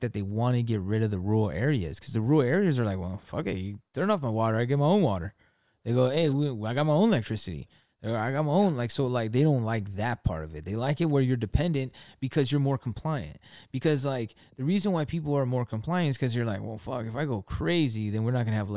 that they want to get rid of the rural areas because the rural areas are like, well, fuck it, you turn off my water, I get my own water. They go, hey, we, I got my own electricity. I got my own like so like they don't like that part of it. They like it where you're dependent because you're more compliant. Because like the reason why people are more compliant is because you're like, well, fuck, if I go crazy, then we're not gonna have